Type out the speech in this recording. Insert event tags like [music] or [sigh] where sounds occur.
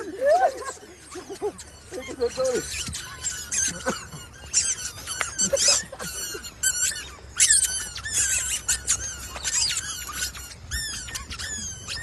[laughs]